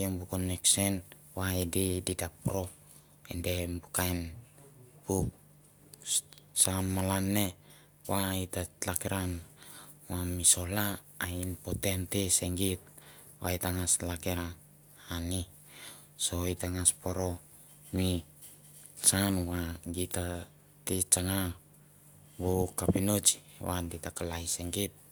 bu connection va edi di kap pro ade bu kain puk saun malan ne va i ta tlakiran va mi solar a important te se geit va e tangas lakiran ani so i tangas poro mi saunu va di ta le tsanga kovo kapinots va di ta kalai se geit.